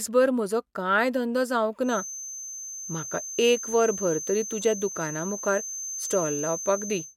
दीसभर म्हजो कांय धंदो जावंक ना , म्हाका एक वरभर तरी तुज्या दुकाना मुखार स्टॉल लावपाक दी.